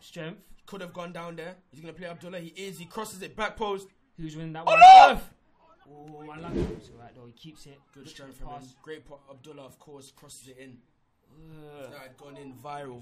strength. Could have gone down there. He's gonna play Abdullah. He is. He crosses it back post. Who's winning that oh, one? love. Oh, I love him. It's alright though. He keeps it. Good Looks strength from him. Great Abdullah, of course, crosses it in. Uh, that had gone in viral,